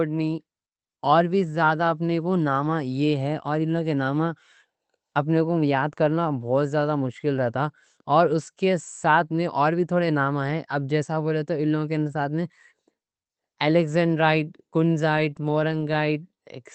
چلکوڈنی، اور بھی زیادہ اپنے کو نامہ یہ ہے۔ اور ان لوگ کے نامہ اپنے کو یاد کرنا بہت زیادہ مشکل رہتا۔ اور اس کے ساتھ میں اور بھی تھوڑے نامہ ہیں۔ اب جیسا بولے تو ان لوگ کے ساتھ میں الیکزنڈرائٹ، کنزائٹ، مورنگائٹ۔